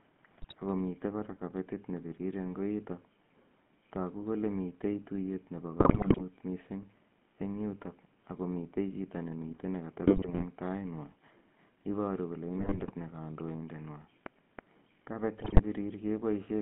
Ako mitei kora kapetit ne pirir eng' koita. Tagu kole mitei tuiyet nepo kamanut missing' eng' yutok, ako mitei chito ne mitei ne katepi ng'uny eng' tai nywa. Iparu kole inendet ne kandoindet. Kapetit ne pirir kepaishe